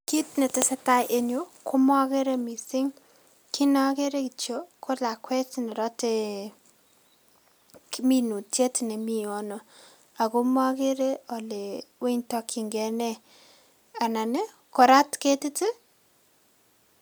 Kit netesetai en yu komokere missing', kit nokere kitiok ko lakwet nerotee minutiet nemi yono ago mokere ole wany tokyingei nee anan ii korat ketiti ii